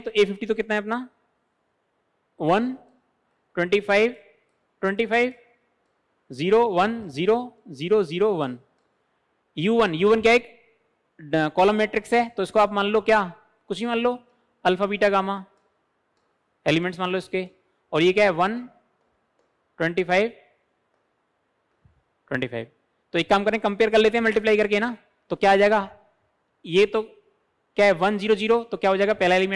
तो A fifty तो कितना है अपना one twenty five twenty five zero one zero zero zero one U one U one क्या एक कॉलम मैट्रिक्स है तो इसको आप मान लो क्या कुछ ही मान लो अल्फा बीटा गामा एलिमेंट्स मान लो इसके और ये क्या है one twenty five twenty five तो एक काम करें कंपेयर कर लेते हैं मल्टीप्लाई करके ना तो क्या आ जाएगा ये तो क्या है वन जीरो जीरो तो क्या हो जाएगा पहला एलिमेंट